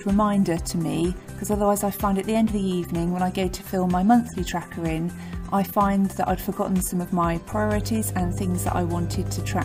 reminder to me because otherwise I find at the end of the evening when I go to fill my monthly tracker in, I find that I'd forgotten some of my priorities and things that I wanted to track